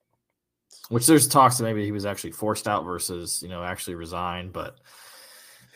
Which there's talks that maybe he was actually forced out versus, you know, actually resigned, but